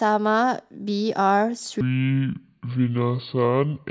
Sarma B R Sreenivasan